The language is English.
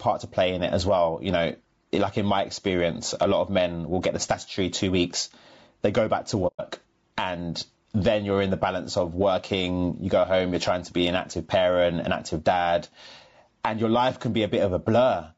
part to play in it as well. You know, like in my experience, a lot of men will get the statutory two weeks they go back to work and then you're in the balance of working you go home you're trying to be an active parent an active dad and your life can be a bit of a blur